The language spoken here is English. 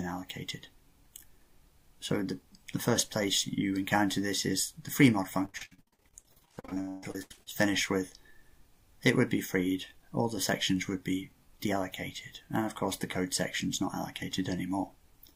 allocated. So the, the first place you encounter this is the free mod function. So when a module is finished with, it would be freed, all the sections would be deallocated, and of course the code section's not allocated anymore.